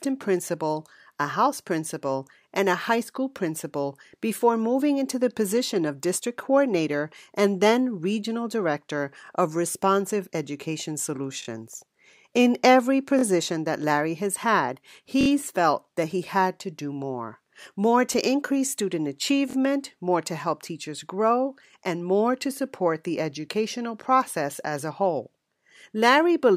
principal, a house principal, and a high school principal before moving into the position of district coordinator and then regional director of responsive education solutions. In every position that Larry has had, he's felt that he had to do more more to increase student achievement, more to help teachers grow, and more to support the educational process as a whole. Larry